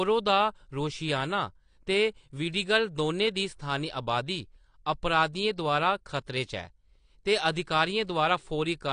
मोरो da Rocinha ते Vidigal दोनें दी स्थानी अबादी अपराधियें द्वारा खतरे च ऐ, ते अधिकारियें द्वारा फौरी